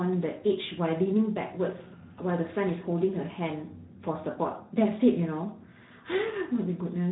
on the edge while leaning backwards while her friend is holding the hand for support that's it you know my goodness